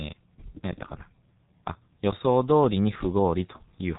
ー、何やったかな。あ、予想通りに不合理という